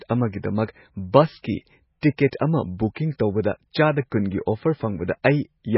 ꯑꯃꯒꯤꯗꯃꯛ ꯕꯁꯀꯤ ꯇꯤꯀꯦꯠ ꯑꯃ ꯕꯨꯀꯤꯡ ꯇꯧꯕꯗ ꯆꯥꯗ ꯀꯨꯟꯒꯤ ꯑꯣꯐꯔ ꯐꯪꯕꯗ ꯑꯩ